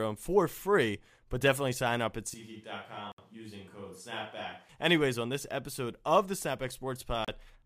own for free, but definitely sign up at SeatGeek.com using code SNAPBACK. Anyways, on this episode of the Snapback Sports Pod,